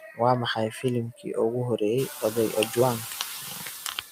waa maxay filimkii ugu horeeyay oday ojwang